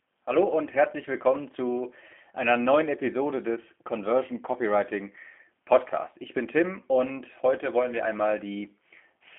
Hallo und herzlich willkommen zu einer neuen Episode des Conversion Copywriting Podcast. Ich bin Tim und heute wollen wir einmal die